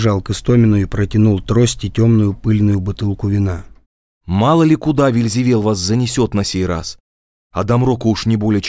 к Истомину и протянул трости темную пыльную бутылку вина. «Мало ли куда Вильзевел вас занесет на сей раз. А Дамроку уж не более